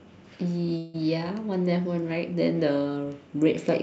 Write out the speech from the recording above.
ya one left one right then the red flag